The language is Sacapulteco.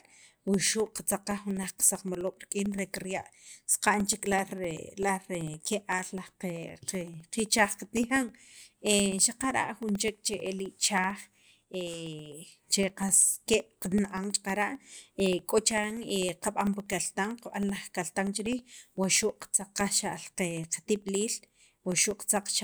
wuxu' qatzaq qaj jun laj qasaqmaloob' rik'in re kirya' saqa'n chek laj qe qichaj qatijan xaqara' jun chek el ichaj che qas ke' kinna'an xaqara' k'o chiran qab'an pi kaltan, kab'an laj qakaltan chiriij wuxu' qatzaq qaj xa'l qe qatib'iliil wuxu' qatzaq